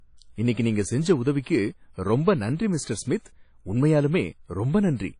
இன்னிக்கு நீங்க செஞ்ச உதவிக்கு ரொம்ப நன்றி மிஸ்டர் ஸ்மித். உண்மையாலுமே ரொம்ப நன்றி!